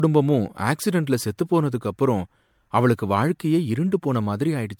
குடும்பமும் ஆக்சிடென்ட்ல செத்துப்போனதுக்கு அப்புறம் அவளுக்கு வாழ்க்கையே இருண்டு போன மாதிரி ஆயிடுச்சு.